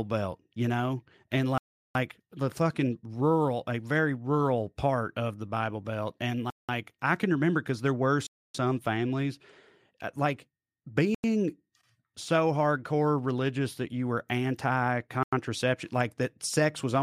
Belt, you know, and like the fucking rural, a very rural part of the Bible Belt. And like I can remember because there were some families, uh, like being so hardcore religious that you were anti contraception, like that sex was